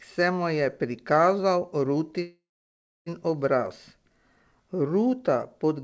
se mu je prikazal Rutin obraz, Ruta pod